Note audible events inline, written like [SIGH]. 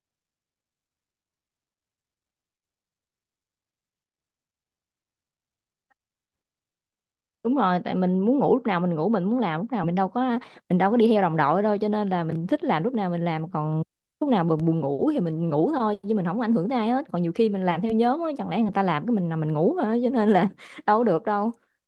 đúng rồi tại mình muốn ngủ lúc nào mình ngủ mình muốn làm lúc nào mình đâu có mình đâu có đi theo đồng đội đâu cho nên là mình thích làm lúc nào mình làm còn lúc nào mà buồn ngủ thì mình ngủ thôi chứ mình không có ảnh hưởng tới ai hết còn nhiều khi mình làm theo nhóm á chẳng lẽ người ta làm cái mình là mình ngủ hả cho nên là [LAUGHS] đâu có được đâu